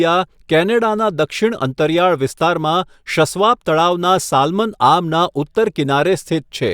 કેનેડાના દક્ષિણ અંતરિયાળ વિસ્તારમાં શસ્વાપ તળાવના સાલમન આર્મના ઉત્તર કિનારે સ્થિત છે.